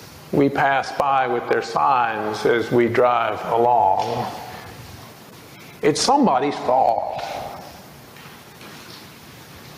we pass by with their signs as we drive along. It's somebody's fault.